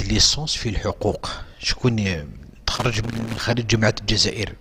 ليسونس في الحقوق شكون تخرج من من خارج جامعة الجزائر